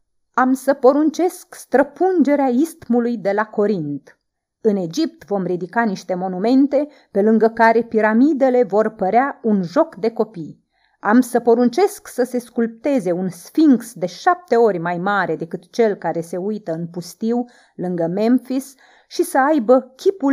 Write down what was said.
am să poruncesc străpungerea istmului de la Corint. În Egipt vom ridica niște monumente pe lângă care piramidele vor părea un joc de copii. Am să poruncesc să se sculpteze un sfinx de șapte ori mai mare decât cel care se uită în pustiu lângă Memphis și să aibă chipul